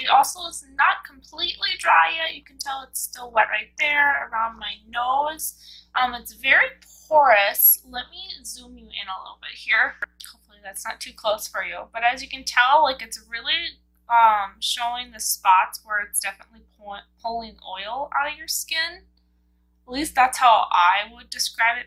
It also is not completely dry yet. You can tell it's still wet right there around my nose. Um, it's very porous. Let me zoom you in a little bit here. Hopefully that's not too close for you. But as you can tell, like it's really um, showing the spots where it's definitely pulling oil out of your skin. At least that's how I would describe it